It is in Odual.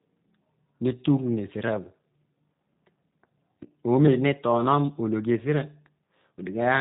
netugh neziro bho oone me tuonoh ologh ezira odigha